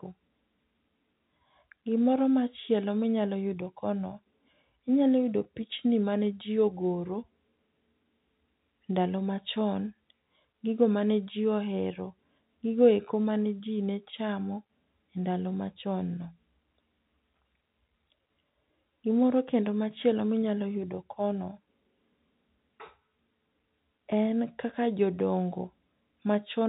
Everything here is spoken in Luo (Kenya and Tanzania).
Gimoro machielo minyalo yudo kono, inyalo yudo pichni mane ji ogoro ndalo machon, gigo mane ji ohero, gigo eko mane ji ne chamo e ndalo machon no. Gimoro kendo machielo minyalo yudo kono en kaka jodongo machon